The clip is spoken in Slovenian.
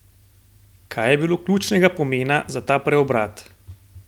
Kaj je bilo ključnega pomena za ta preobrat?